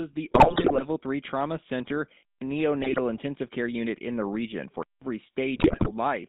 the only level 3 trauma center and neonatal intensive care unit in the region for every stage of life